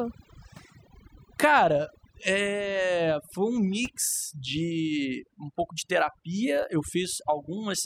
segurou? Cara, é... foi um mix de um pouco de terapia. Eu fiz algumas